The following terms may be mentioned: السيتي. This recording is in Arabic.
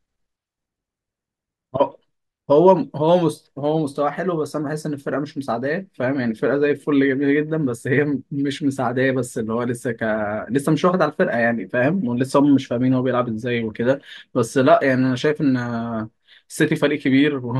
هو هو هو مست... هو مستواه حلو بس انا بحس ان الفرقه مش مساعداه فاهم يعني الفرقه زي الفل جميله جدا بس هي م- مش مساعداه بس اللي هو لسه ك لسه مش واخد على الفرقه يعني فاهم ولسه هم مش فاهمين هو بيلعب ازاي وكده بس لا يعني انا شايف ان آه، السيتي فريق كبير